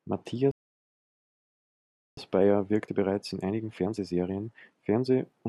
Matthias Beier wirkte bereits in einigen Fernsehserien, Fernseh-